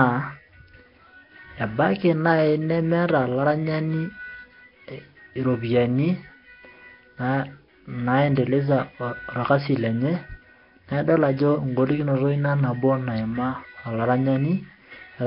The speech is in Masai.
ebaiki naaji nemeeta olaranyani iropiyiani, naaendelesa, orkasi lenye. naa idol ijo egolikinoto Ina naimaa, olaranyani